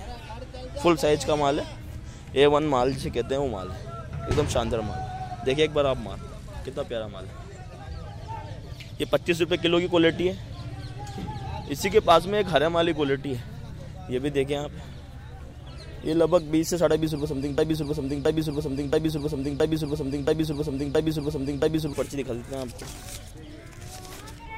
है full size का माल है ए वन माल जिसे कहते हैं वो माल है एकदम शानदार माल देखिए एक बार आप माल कितना प्यारा माल है ये पच्चीस रुपये किलो की क्वालिटी है इसी के पास में एक हरे माल की क्वालिटी है ये भी देखें आप ये लगभग बीस से साढ़े बीस रुपये समथिंग पर्ची दिखा देते हैं आपको